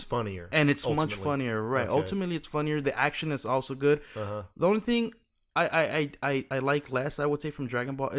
um, funnier, and it's ultimately. much funnier, right? Okay. Ultimately, it's funnier. The action is also good. Uh-huh. The only thing I, I, I, I like less, I would say, from Dragon Ball is